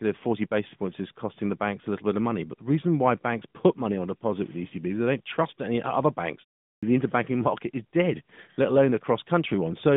40 basis points is costing the banks a little bit of money. But the reason why banks put money on deposit with the ECB is they don't trust any other banks because the interbanking market is dead, let alone the cross country one. So,